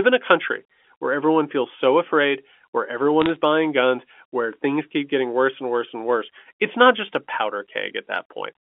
in a country where everyone feels so afraid, where everyone is buying guns, where things keep getting worse and worse and worse, it's not just a powder keg at that point.